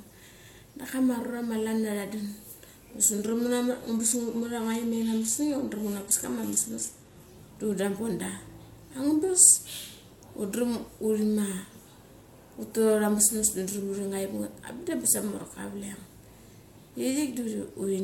Daka ma arura ma klan ia tha dan da angabas u mat nga iom aina musnang una pes kama messmess da uri bon da. Undram u tet aura messmess da undram uri ngaip ngat. Arik da angabas amorka ka vlek aut. Irik da uri